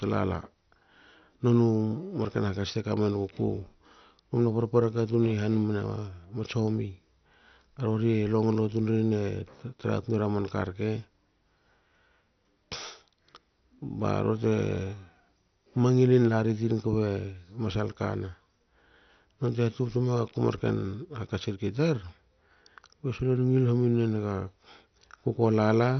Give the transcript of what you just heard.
tulala nonu marken hakats teka menguku kamna parpara katun i han matsomi rori e longlo tunri ne tra tunera manka rke ba rorte mangilin laritin kbe masal kana. Nonte hatubtu megaku marken hakats rki tar. kue solon ngo hominwe niga kuko lala